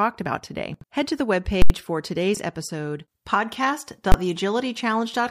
talked about today, head to the webpage for today's episode, podcast.theagilitychallenge.com